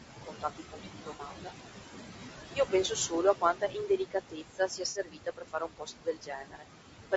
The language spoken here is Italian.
con tanti punti di domanda. Io penso solo a quanta indelicatezza sia servita per fare un post del genere, per